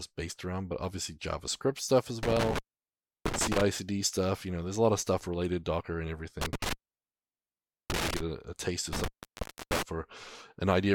it's based around, but obviously JavaScript stuff as CI CD stuff. You know, there's a lot of stuff related, Docker and everything, a, a taste of or an idea